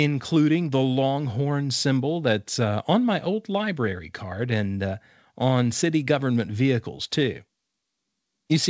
including the longhorn symbol that's uh, on my old library card and uh, on city government vehicles, too. You see